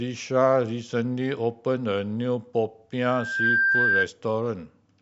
Elisha recently opened a new Popiah Seafood restaurant